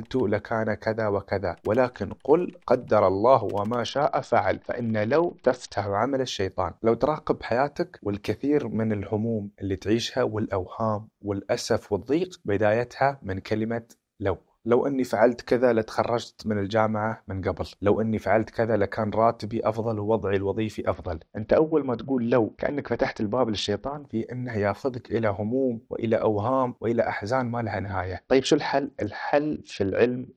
لكان كذا وكذا، ولكن قل قدر الله وما شاء فعل، فان لو تفتح عمل الشيطان لو تراقب حياتك والكثير من الهموم اللي تعيشها والأوهام والأسف والضيق بدايتها من كلمة لو لو اني فعلت كذا لتخرجت من الجامعه من قبل، لو اني فعلت كذا لكان راتبي افضل ووضعي الوظيفي افضل، انت اول ما تقول لو كانك فتحت الباب للشيطان في انه ياخذك الى هموم والى اوهام والى احزان ما لها نهايه، طيب شو الحل؟ الحل في العلم